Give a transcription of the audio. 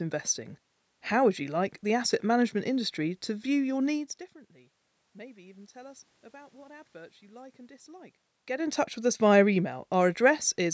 investing? How would you like the asset management industry to view your needs differently? Maybe even tell us about what adverts you like and dislike. Get in touch with us via email. Our address is